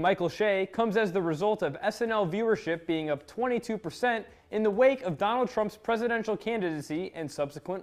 Michael Che comes as the result of SNL viewership being up 22% in the wake of Donald Trump's presidential candidacy and subsequent